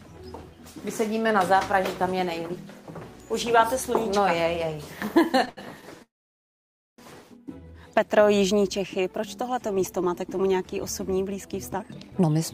My sedíme na zápraži, tam je nejlíp. Užíváte sluníčka? No je, je. Petro, Jižní Čechy, proč tohleto místo? Máte k tomu nějaký osobní blízký vztah? No, my jsme